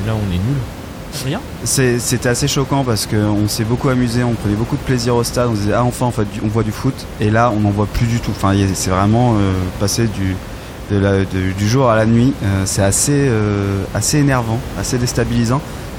là, on est nul. Adrien C'était assez choquant parce qu'on s'est beaucoup amusé, on prenait beaucoup de plaisir au stade, on disait ah enfin en fait, on voit du foot et là on n'en voit plus du tout. Enfin c'est vraiment euh, passé passer du, du jour à la nuit, euh, c'est assez, euh, assez énervant, assez déstabilisant